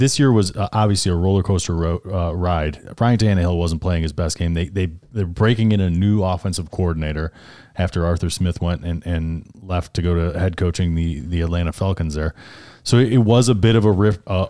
this year was uh, obviously a roller coaster ro- uh, ride. Ryan Tannehill wasn't playing his best game. They they they're breaking in a new offensive coordinator after Arthur Smith went and, and left to go to head coaching the the Atlanta Falcons there. So it, was a bit of a, riff,